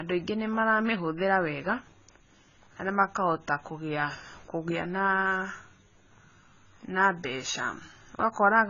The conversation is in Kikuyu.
andũ aingĩ nĩ maramĩhũthĩra wega na makahota kũgĩa na na mbeca, ũgakoraga